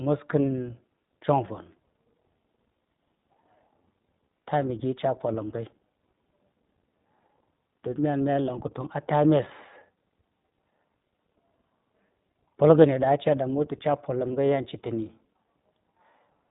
maskan chavon tano gi chabo hadta mes cini hadde ligazaso wato manda daso wanan tamba tanm,